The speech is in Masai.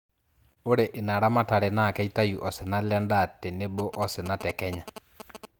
ore ina ramatare naa keitayu osina le daa tenebo osina te kenya.